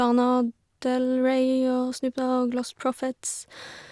Lana Del Rey og Snoop Dogg, Lost Prophets,